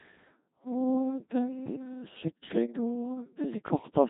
Og den sykler jeg da veldig korte